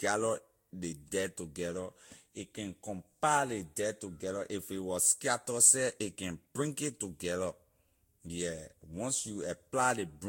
gather ley dirt together a can compile ley dirt together if a wor scatter seh a can bring it together yeah once you apply ley broom